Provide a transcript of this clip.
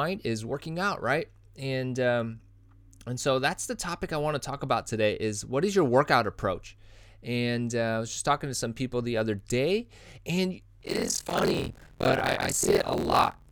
mind is working out, right? And um, and so that's the topic I want to talk about today is what is your workout approach? And uh, I was just talking to some people the other day, and it is funny, but I, I see it a lot.